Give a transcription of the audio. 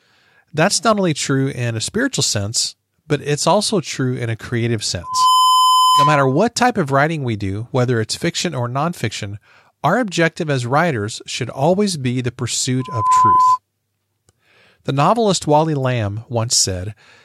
That's not only true in a spiritual sense, but it's also true in a creative sense. No matter what type of writing we do, whether it's fiction or nonfiction, our objective as writers should always be the pursuit of truth. The novelist Wally Lamb once said,